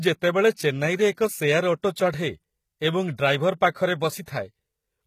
ଯେତେବେଳେ ଚେନ୍ନାଇରେ ଏକ ସେୟାର୍ ଅଟୋ ଚଢ଼େ ଏବଂ ଡ୍ରାଇଭର ପାଖରେ ବସିଥାଏ,